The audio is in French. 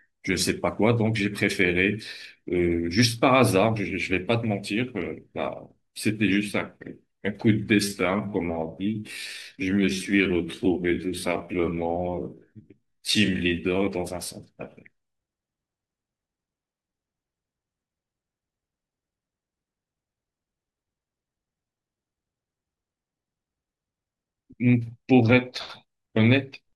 je sais pas quoi. Donc, j'ai préféré, euh, juste par hasard, je, je vais pas te mentir, euh, bah, c'était juste un, un coup de destin, comme on dit. Je me suis retrouvé tout simplement euh, team leader dans un centre. Hmm, Pour être honnête,